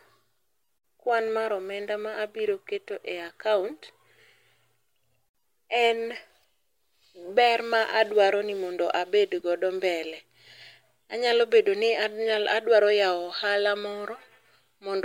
kwan mar omenda ma abiro keto e akaunt en ber ma adwaro mondo abed godo mbele. Anyalo bedo ni anyalo, adwaro yao ohala moro mondo